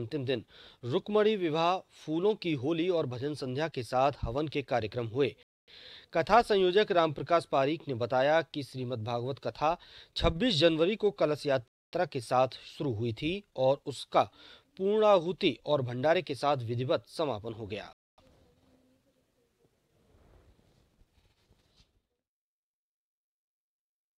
अंतिम दिन रुकमणी विवाह फूलों की होली और भजन संध्या के साथ हवन के कार्यक्रम हुए कथा संयोजक रामप्रकाश पारीक ने बताया कि श्रीमद भागवत कथा 26 जनवरी को कलश यात्रा के साथ शुरू हुई थी और उसका पूर्णाहुति और भंडारे के साथ विधिवत समापन हो गया